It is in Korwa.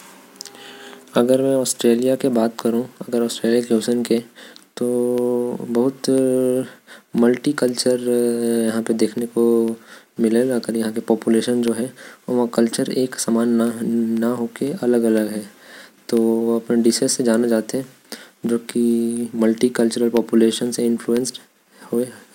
ऑस्ट्रेलिया के अगर बात करब। तो यहा एक से ज्यादा सभय्ता मिलथे। यहा पे लोग मन भी इधर उधर से आके बस गइन हवे। ऑस्ट्रेलिया के अगर पूछिया तो वहा के पाक शैली। में मटन समुद्री खाना